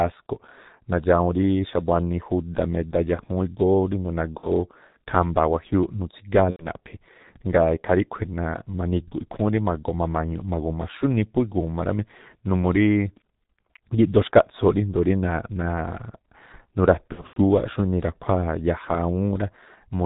ndasko̱, na̱dxawuu rí xa̱buanii juda meda yajúún igóó ríndo̱o nagóó khambaa̱ wajiúúꞌ nutsigáa̱le naꞌpni. Ngaa̱ ikhaa ríꞌkhui̱ mani̱gu̱ ikhúún rí ma̱goꞌ mama̱ñuꞌ maguma xúnii phú igu̱ma rá mí, numuu rí gíꞌdoo xkáꞌtso̱o̱ xunii ira̱tuu̱n xúwáꞌ xúnii ira̱khuáa̱ yaja awúún rá,